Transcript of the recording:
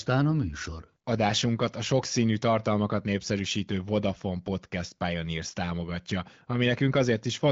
aztán a műsor. Adásunkat a sokszínű tartalmakat népszerűsítő Vodafone Podcast Pioneers támogatja, ami nekünk azért is